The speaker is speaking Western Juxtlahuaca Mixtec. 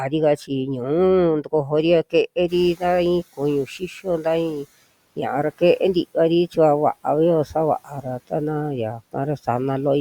vaarika chi ñu'u ntujori a ke'eri taa i'i kuñu xixio ta i'i ña'a ya kee nti'ari chikua va'avio savaa ra tana yaa ra sana loo